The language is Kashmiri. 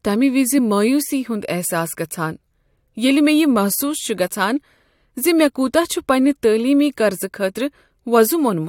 تمہ وز مایوٗسی ہنٛد احساس گژھان ییٚلہ مےٚ یہ محسوٗس چھ گژھان ز مےٚ کوتاہ چھُ پنٛنہ تٲلیمی قرضہٕ خٲطرٕ وۄزُم اوٚنمُت۔